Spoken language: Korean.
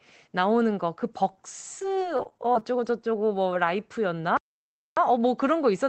나오는 거 그 벅스 어쩌고 저쩌고 뭐 라이프였나? 어 뭐 그런 거